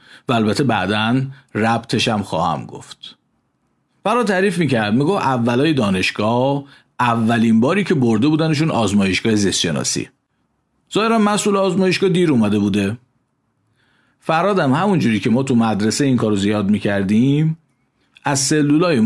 و البته بعدا ربطشم خواهم گفت فرهاد تعریف میکرد میگو اولای دانشگاه اولین باری که برده بودنشون آزمایشگاه زیستشناسی ظاهرا مسئول آزمایشگاه دیر اومده بوده فرادم همونجوری که ما تو مدرسه این کارو زیاد میکردیم از سلولای